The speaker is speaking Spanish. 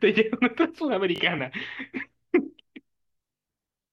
llegó nuestra sudamericana.